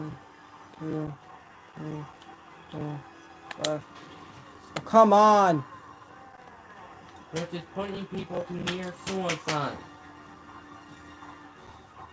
two, three, four, five. Oh, come on! Which is pointing people to near suicide.